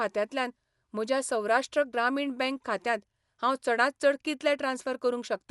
खात्यांतल्यान म्हज्या सौराष्ट्र ग्रामीण बँक खात्यांत हांव चडांत चड कितले ट्रान्स्फर करूंक शकता?